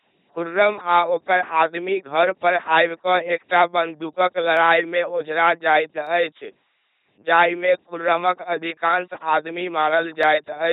खुर्रम आ ओकर आदमी घर पर आबि कऽ एकटा बन्दूकक लड़ाइमे ओझरा जाइत अछि, जाहिमे खुर्रमक अधिकान्श आदमी मारल जायत